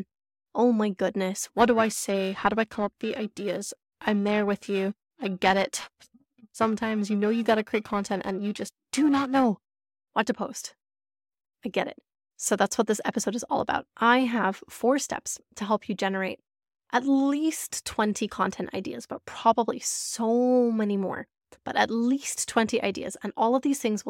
Oh my goodness. What do I say? How do I come up with the ideas? I'm there with you. I get it. Sometimes you know you got to create content and you just do not know what to post. I get it. So that's what this episode is all about. I have four steps to help you generate at least 20 content ideas, but probably so many more but at least 20 ideas. And all of these things will